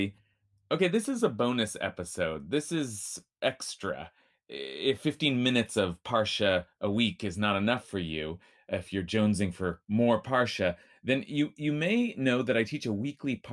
Okay, this is a bonus episode. This is extra. If 15 minutes of Parsha a week is not enough for you, if you're jonesing for more Parsha, then you, you may know that I teach a weekly